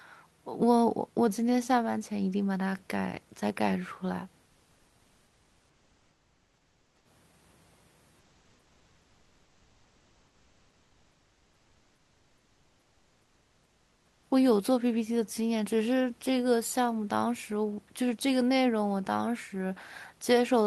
我我我今天下班前一定把它改再改出来。我有做 PPT 的经验，只是这个项目当时我就是这个内容，我当时接手